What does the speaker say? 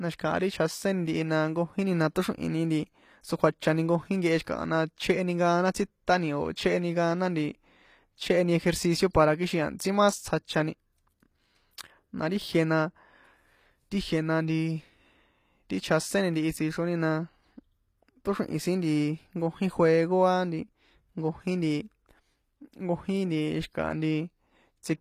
Na xi̱kaha ri chjaséni ntihi na nkojini na tóxrihi̱ni nti tsokjuachani nkojín nkehe xi̱kaha na chjéheni gana tsítani o̱ chjeheni gana chjéheni ejercicio para kixin a̱ntsí mas tsjachani, na ri jie na tijie na ntiti chjaséni ntihi tsixroni na tóxríhi̱n sin nti nkojin juego a nti nkojin nti nkojin nti xi̱kaha nti